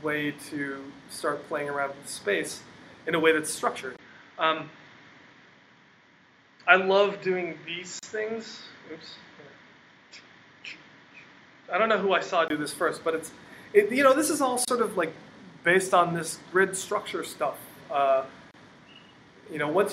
way to start playing around with space in a way that's structured. Um, I love doing these things. Oops. I don't know who I saw do this first, but it's, it, you know, this is all sort of like based on this grid structure stuff. Uh, you know, once